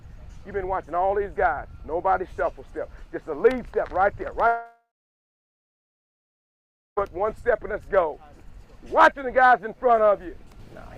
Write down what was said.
You've been watching all these guys. Nobody shuffle step. Just a lead step right there, right foot, one step and let's go. Watching the guys in front of you. Nah, he